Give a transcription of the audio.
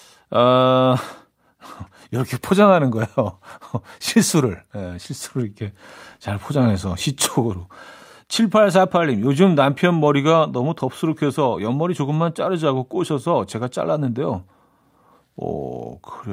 아, 이렇게 포장하는 거예요 실수를 네, 실수를 이렇게 잘 포장해서 시적으로 7848님, 요즘 남편 머리가 너무 덥수룩해서 옆머리 조금만 자르자고 꼬셔서 제가 잘랐는데요. 오, 그래요?